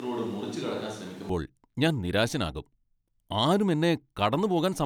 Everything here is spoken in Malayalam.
റോഡ് മുറിച്ചുകടക്കാൻ ശ്രമിക്കുമ്പോൾ ഞാൻ നിരാശനാകും, ആരും എന്നെ കടന്നുപോകാൻ